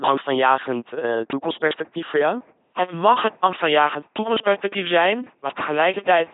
angstaanjagend uh, toekomstperspectief voor jou? Het mag een angstaanjagend toekomstperspectief zijn, maar tegelijkertijd